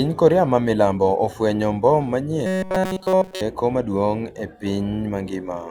Korea ma milambo ofwenyo mbom manyien ma ni kod teko maduong' e piny mangima